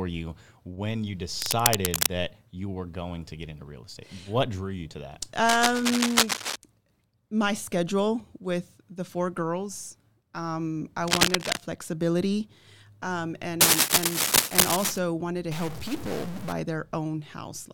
you when you decided that you were going to get into real estate? What drew you to that? Um, my schedule with the four girls. Um, I wanted that flexibility, um, and on and and also wanted to help people buy their own house,